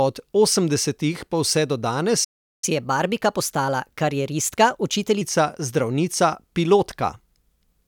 Od osemdesetih pa vse do danes je Barbika postala karieristka, učiteljica, zdravnica, pilotka ...